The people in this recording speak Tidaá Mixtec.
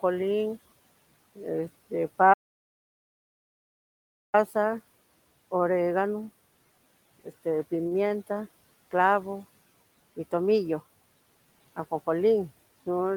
ajojolin, este pasa, oregano, este pimienta, clavo, y tomillo ajojolin xun